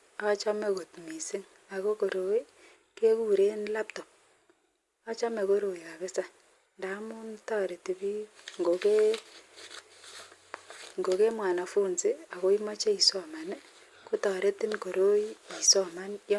achome kot mising akokoroi kekuren labtopachome koroi kabisa ntamun tareti bik ngogemwanafunsi akoimiche isoman kotaretin koroi isoman